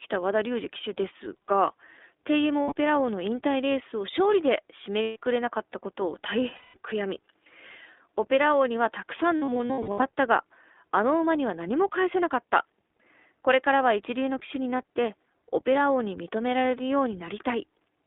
きた和田龍二騎手ですが TM ペラ王の引退レースを勝利で締めくれなかったことを大変悔やみオペラ王にはたくさんのものをもらったがあの馬には何も返せなかったこれからは一流の騎手になってオペラ王に認められるようになりたい